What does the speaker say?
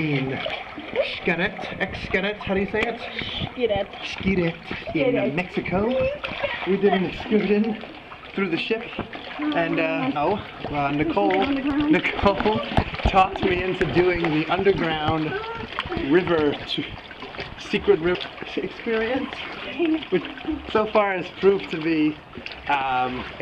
in Xcaret, Xcaret, how do you say it? Xcaret. Xcaret in Mexico. We did an excursion through the ship and uh, now uh, Nicole, Nicole talked me into doing the underground river Secret River experience, which so far has proved to be um,